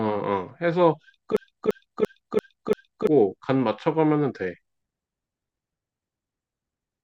어. 해서 보고 간 맞춰가면은 돼.